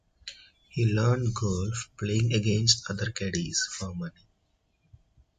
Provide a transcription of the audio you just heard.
He learned golf playing against other caddies for money.